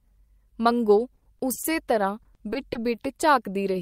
ਮੰਗੋ ਉਸੇ ਤਰ੍ਹਾਂ ਬਿਟ ਬਿਟ ਝਾਕਦੀ ਰਹੀ.